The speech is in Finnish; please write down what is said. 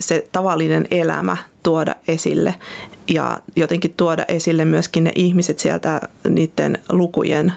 se tavallinen elämä tuoda esille ja jotenkin tuoda esille myöskin ne ihmiset sieltä niiden lukujen